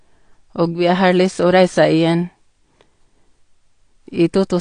Og vi har lyst å reise igjen i to